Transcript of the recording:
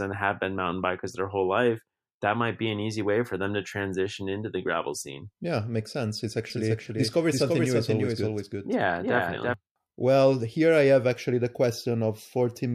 and have been mountain bikers their whole life, that might be an easy way for them to transition into the gravel scene. Yeah, makes sense. It's actually discovering something new is always good. Yeah, definitely well, here I have actually the question of 40